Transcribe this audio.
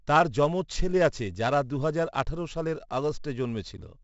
তার যমজ ছেলে আছে যারা দুহাজার আঠারো সালের আগস্টে জন্মেছিল।